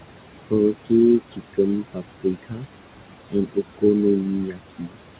Korokke Chicken Paprikas and Okonomiyaki